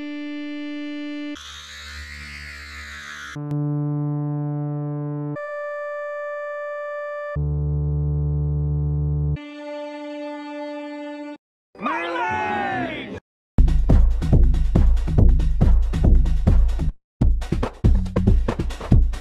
Thank you.